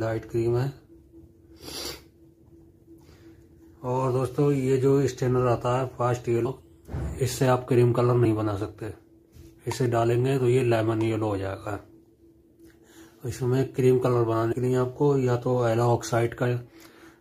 light cream है और दोस्तों ये जो स्टेनर आता है फास्ट येलो इससे आप क्रीम कलर नहीं बना सकते इसे डालेंगे तो ये लेमन येलो हो जाएगा इसमें क्रीम कलर बनाने के लिए आपको या तो एला ऑक्साइड का